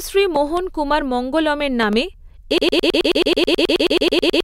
শ্রী মোহন কুমার মঙ্গলমের নামে